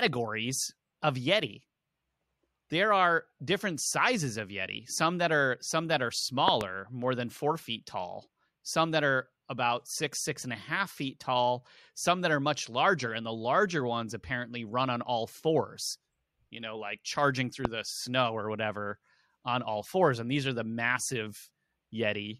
categories of yeti there are different sizes of Yeti. Some that are some that are smaller, more than four feet tall. Some that are about six, six and a half feet tall. Some that are much larger, and the larger ones apparently run on all fours. You know, like charging through the snow or whatever on all fours. And these are the massive Yeti